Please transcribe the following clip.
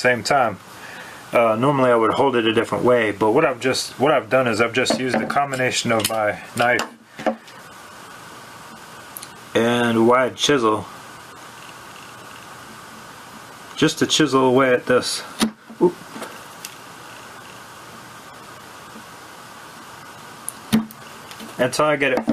same time. Uh, normally I would hold it a different way, but what I've just what I've done is I've just used the combination of my knife and wide chisel just to chisel away at this. Until I get it